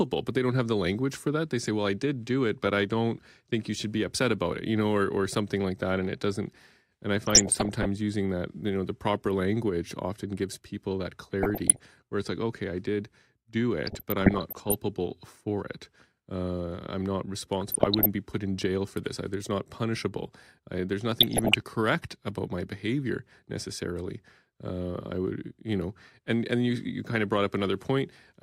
But they don't have the language for that. They say, well, I did do it, but I don't think you should be upset about it, you know, or, or something like that. And it doesn't, and I find sometimes using that, you know, the proper language often gives people that clarity where it's like, okay, I did do it, but I'm not culpable for it. Uh, I'm not responsible. I wouldn't be put in jail for this. I, there's not punishable. I, there's nothing even to correct about my behavior necessarily. Uh, I would, you know, and and you you kind of brought up another point,